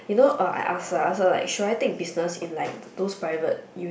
you know uh I ask her I ask her like should I take business in like those private uni